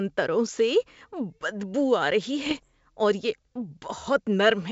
سنتروں سے بدبو آ رہی ہے اور یہ بہت نرم ہیں۔